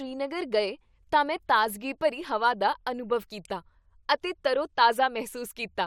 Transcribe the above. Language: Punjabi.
ਸ੍ਰੀਨਗਰ ਗਏ ਤਾਂ ਮੈਂ ਤਾਜ਼ਗੀ ਭਰੀ ਹਵਾ ਦਾ ਅਨੁਭਵ ਕੀਤਾ ਅਤੇ ਤਰੋਤਾਜ਼ਾ ਮਹਿਸੂਸ ਕੀਤਾ।